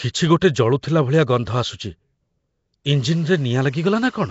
କିଛିଗୋଟେ ଜଳୁଥିଲା ଭଳିଆ ଗନ୍ଧ ଆସୁଚି । ଇଞ୍ଜିନ୍‌ରେ ନିଆଁ ଲାଗିଗଲା ନା କ'ଣ?